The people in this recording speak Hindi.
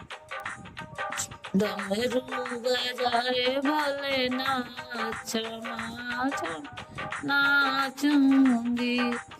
डमरू बजारे भले नाथ क्षमा नाचा नाचूंगी